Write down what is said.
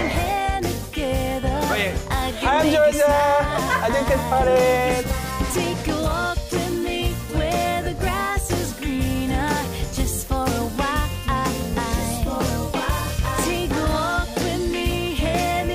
think it's Take a walk with me where the grass is greener, just for a while. Just for a while. Take a walk with me, hand